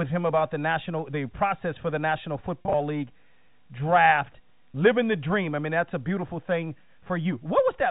with him about the national, the process for the National Football League draft. Living the dream. I mean, that's a beautiful thing for you. What was that